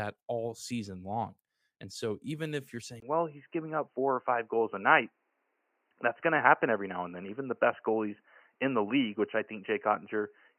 that all season long. And so, even if you're saying, well, he's giving up four or five goals a night, that's going to happen every now and then. Even the best goalies in the league, which I think Jake Oettinger